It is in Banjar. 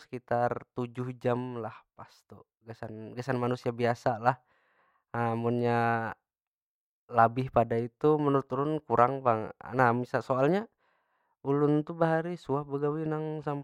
sekitar tujuh jam lah, pas tu gasan- gasan manusia biasa lah. Nah amunnya labih pada itu menurut ulun kurang pang. Nah misal, soalnya ulun tu bahari suah begawi nang